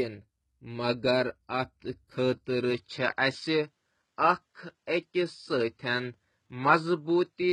مگر اتھ خٲطرٕ آسہٕ